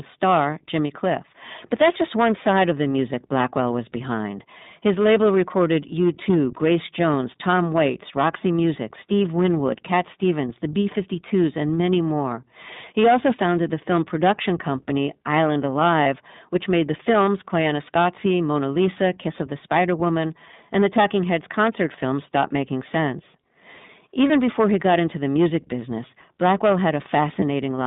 star, Jimmy Cliff. But that's just one side of the music Blackwell was behind. His label recorded U2, Grace Jones, Tom Waits, Roxy Music, Steve Winwood, Cat Stevens, the B 52s, and many more. He also founded the film production company Island Alive, which made the films Koyaanisqatsi, Mona Lisa, Kiss of the Spider Woman, and the Talking Heads concert film Stop Making Sense. Even before he got into the music business, Blackwell had a fascinating